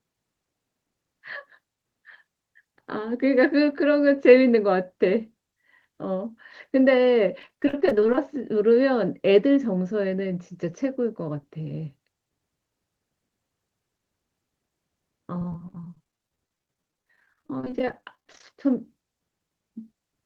아, 그러니까 그, 그런 거 재밌는 것 같아. 어. 근데 그렇게 놀았, 놀으면 애들 정서에는 진짜 최고일 것 같아. 어, 어, 어, 이제 아, 좀